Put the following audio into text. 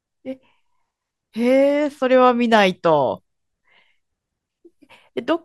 え、へえ、それは見ないと。で、どっ